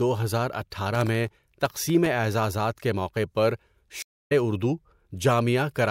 دو ہزار اٹھارہ میں تقسیم اعزازات کے موقع پر اردو، جامعہ